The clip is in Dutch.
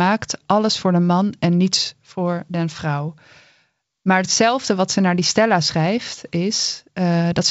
gemaakt, alles voor de man en niets voor de vrouw. Maar hetzelfde wat ze naar die Stella schrijft, is eh, dat ze